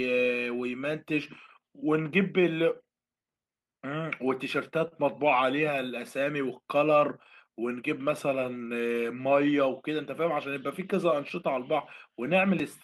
وي... ويمنتج ونجيب ال... مم، والتيشيرتات مطبوع عليها الأسامي والكلر ونجيب مثلا آه، ميه وكده انت فاهم عشان يبقى في كذا انشطه على البحر ونعمل